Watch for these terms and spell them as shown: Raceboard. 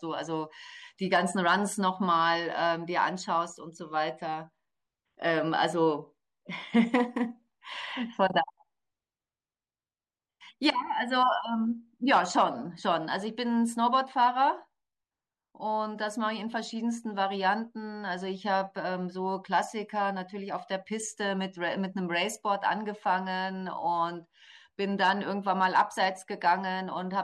du also die ganzen Runs nochmal ähm, dir anschaust und so weiter. Ähm, also von da. Ja, also ähm, ja, schon, schon. Also ich bin Snowboardfahrer. Und das mache ich in verschiedensten Varianten. Also ich habe ähm, so Klassiker natürlich auf der Piste mit, Ra- mit einem Raceboard angefangen und bin dann irgendwann mal abseits gegangen und habe